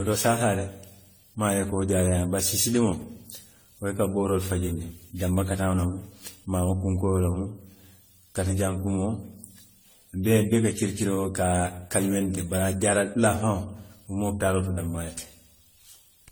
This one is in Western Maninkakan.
Lootoo saasaa de n maŋ a loŋ i ka wo jaara ñaamiŋ bari sisidimiŋo, wo i ka booroo le fajindi, janbakataŋo lemu, maamakunkoyoo lemu, katijankumoo i bee i bee ka kirikiroo ka a kalimendi, bari a jaarali dulaa faŋo, wo mu opitaaloo to danmaa le ti